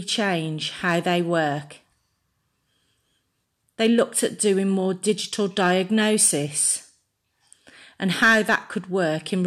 rechange how they work. They looked at doing more digital diagnosis and how that could work in